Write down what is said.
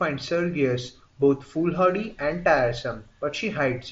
find Sergius both foolhardy and tiresome, but she hides